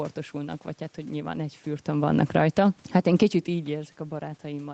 csoportosulnak, vagy hát, hogy nyilván egy fürtön vannak rajta. Hát én kicsit így érzek a barátaimmal